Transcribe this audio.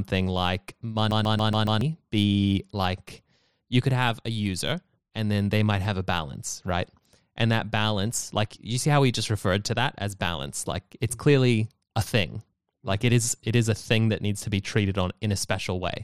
something like money be like you could have a user and then they might have a balance, right? And that balance, like you see how we just referred to that as balance, like it's clearly a thing. Like it is it is a thing that needs to be treated on in a special way.